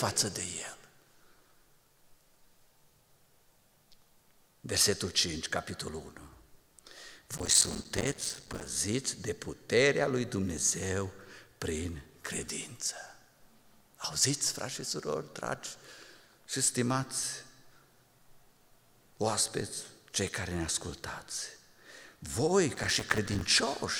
față de El. Versetul 5, capitolul 1. Voi sunteți păziți de puterea lui Dumnezeu prin credință. Auziți, frați și surori, dragi și stimați oaspeți, cei care ne ascultați. Voi, ca și credincioși,